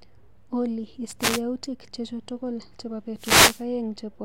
Olly, istee yautik chechu tukul chebo betushek aeng chebwani.